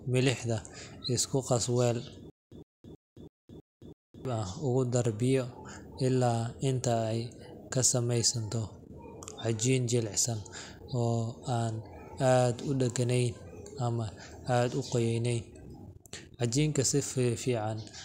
milixda isku qas weel, ah ugu dar biyo ilaa inta ay ka samaysanto cajiin jilicsan oo aan aad u dhaganayn ama aad u qoyanayn. Cajiinka si fiican